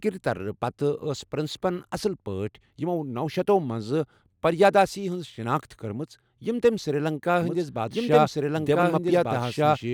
فکرِ ترنہٕ پتہٕ، ٲس پرنسپَن اصلی پٲٹھہِ یمو نوشتو منٛزٕ 'پریاداسی' ہٕنٛز شناخت كٕرمٕژ یم تم سری لنكایہ ہندِس بادشاہ دیونمپیا تیساہس نِش